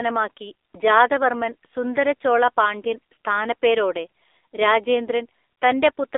ആസ്ഥാനമാക്കി ജാതവർമൻ സുന്ദരചോള പാണ്ഡ്യന്‍ സ്ഥാനപ്പേരോടെ രാജേന്ദ്രന്‍ തന്റെ